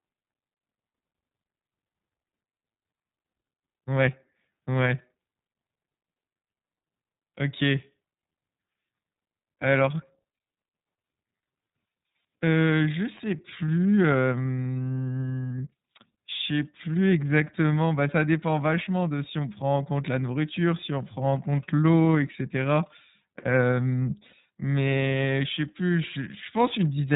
ouais, ouais. Ok. Alors, euh, je sais plus. euh, je sais plus exactement. Bah, ça dépend vachement de si on prend en compte la nourriture, si on prend en compte l'eau, etc. Euh, mais je sais plus, je, je pense une dizaine